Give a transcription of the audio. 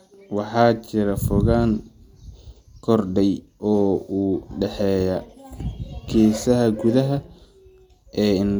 waxaa jira fogaan kordhay oo u dhexeeya geesaha gudaha ee